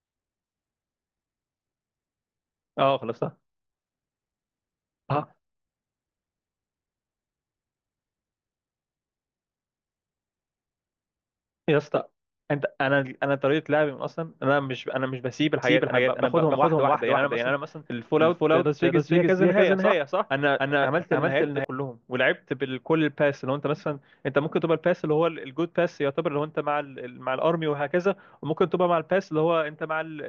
اه خلاص اه يا اسطى انت انا انا طريقه لعبي من اصلا انا مش انا مش بسيب الحاجات انا ب- باخدهم واحده واحده يعني انا مثلا الفول اوت لاس فيجاس ليها كذا نهايه صح انا عملت النهايات كلهم ولعبت بكل الباس اللي هو انت مثلا انت ممكن تبقى الباس اللي هو ال- الجود باس يعتبر اللي هو انت مع ال ال- مع الارمي وهكذا وممكن تبقى مع الباس اللي هو انت مع ال-